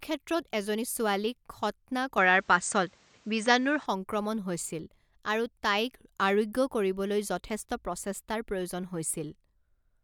ক্ষেত্ৰত এজনী ছোৱালীক খৎনা কৰাৰ পাছত বীজাণুৰ সংক্ৰমণ হৈছিল আৰু তাইক আৰোগ্য কৰিবলৈ যথেষ্ট প্ৰচেষ্টাৰ প্ৰয়োজন হৈছিল।